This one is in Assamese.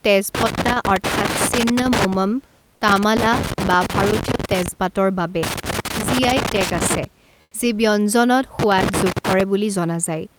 তেজপট্টা অৰ্থাৎ চিন্নামোমম তামালা বা ভাৰতীয় তেজপাতৰ বাবে জিআই টেগ আছে যি ব্যঞ্জনত সোৱাদ যোগ কৰে বুলি জনা যায়